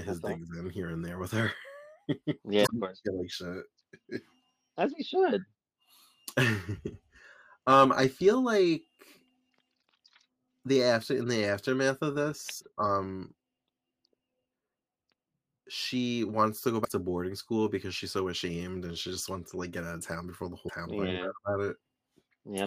his things in here and there with her. yeah, course. Like shit. As we should. um, I feel like the after in the aftermath of this, um, she wants to go to boarding school because she's so ashamed and she just wants to like get out of town before the whole town yeah. about it. Yeah, I